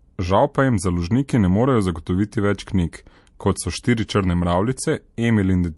Žal pa jim založniki ne morejo zagotoviti več knjig, kot so Štiri črne mravljice, Emil in